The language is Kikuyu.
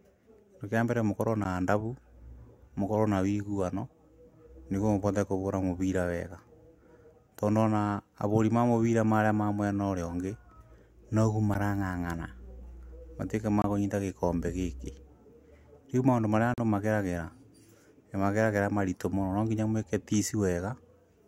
kĩndũ kĩambere mũkorwo na adabu, mũkorwo na wĩiguano nĩguo mũbote kũbũra mũbira wega, tondũ ona abũri ma mũbira marĩa ma mwena ũrĩa ũngĩ, noguo marang'ang'ana matuĩke makũnyita gĩkombe gĩkĩ, rĩu maũndũ marĩa andũ mageragĩra nĩmageragĩra maritũ mũno no nginya mwĩke tici wega